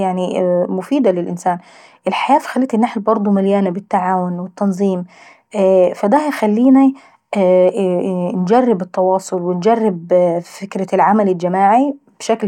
مفيدة للإنسان. الحياة في خلية النحل برضه مليانة بالتعاون والتنظيم، ودا هيخليني انجرب التعاون وانجرب العمل الجماعي بشكل